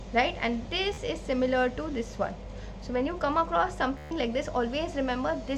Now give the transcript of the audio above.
right and this is similar to this one so when you come across something like this always remember this